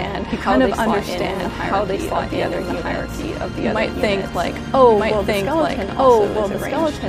you kind of understand how they slot in in the hierarchy of the other units. You might think like, oh, well, the skeleton